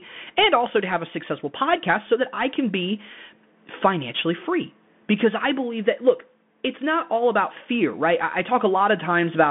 and also to have a successful podcast so that I can be financially free. Because I believe that, look, it's not all about fear, right? I, I talk a lot of times about